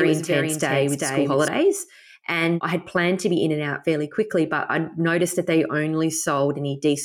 it was a very intense day with school holidays. And I had planned to be in and out fairly quickly, but I noticed that they only sold any decent